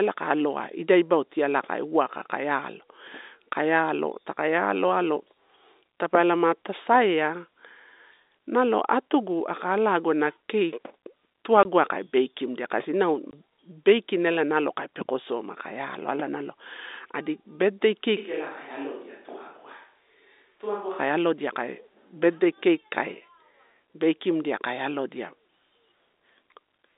aloa idea ibao tialai ka uwaka ka ak, kai alo taka alo, alo, tape lama tasaea nalo atugu aka alagu ana cake tuaguai ka bakeim dia kaisi inau baking ela nalo kai pekosomaia, kai alo nalo adi birthday cake ela kai alodia tuaguai, tuaguai ka alodia kai birthday cake kai bakimdia alodia